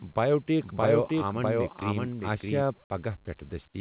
Biotic bio almond eye cream آسیٚا پگاہہٕ پٮ۪ٹھ دٔستِیاب؟